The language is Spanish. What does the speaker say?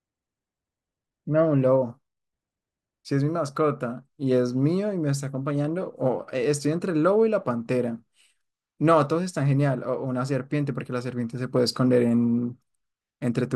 No, un lobo. Si es mi mascota y es mío y me está acompañando, o eh, estoy entre el lobo y la pantera. No, todos están genial. O una serpiente, porque la serpiente se puede esconder en, entre tu